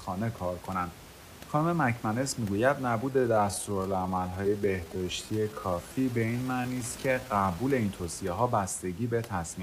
خانه کار کنند. خانم مکمنس میگوید نبود دستورالعملهای بهداشتی کافی به این معنی است که قبول این توصیه ها بستگی به تصمیم